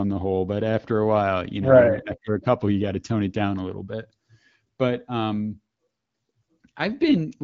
on the hole, but after a while, you know, right. after a couple, you got to tone it down a little bit. But um, I've been